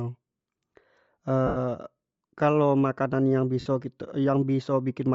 kalo makanan yang biso- biso bikin